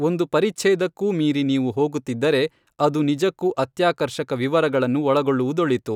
ಒಂದು ಪರಿಛ್ಛೇದಕ್ಕೂ ಮೀರಿ ನೀವು ಹೋಗುತ್ತಿದ್ದರೆ ಅದು ನಿಜಕ್ಕೂ ಅತ್ಯಾಕರ್ಷಕ ವಿವರಗಳನ್ನು ಒಳಗೊಳ್ಳುವುದೊಳಿತು!